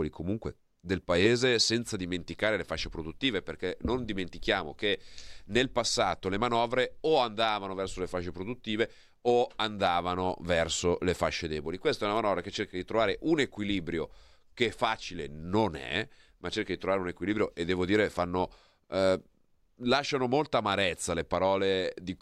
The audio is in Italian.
comunque del paese senza dimenticare le fasce produttive, perché non dimentichiamo che nel passato le manovre o andavano verso le fasce produttive o andavano verso le fasce deboli. Questa è una manovra che cerca di trovare un equilibrio che facile non è, ma cerca di trovare un equilibrio e devo dire fanno... Eh, lasciano molta amarezza le parole di